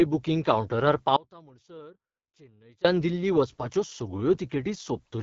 booking कावंटरार पावतां दिल्ली वचपाच्यो सगळ्यो तिकेटी सोंपतल्यो